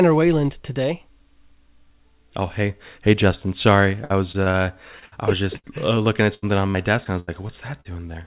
Wayland today. Oh hey hey Justin, sorry I was uh, I was just uh, looking at something on my desk and I was like, what's that doing there?